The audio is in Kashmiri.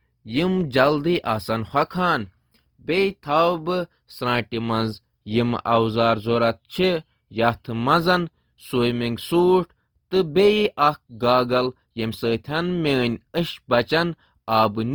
تہٕ سویِم سپِکس یُس میانٮ۪ن أچھن ہٕنٛز